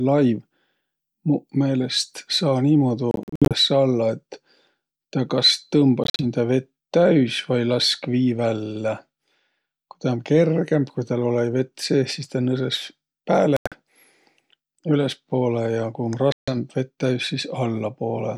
laiv muq meelest saa niimuudu üles-alla, et tä kas tõmbas hindä vett täüs vai lask vii vällä. Ku tä um kergemb, ku täl olõ-õi vett seeh, sis tä nõsõs pääle, ülespoolõ. Ja ku um rassõmb, vett täüs, sis allapoolõ.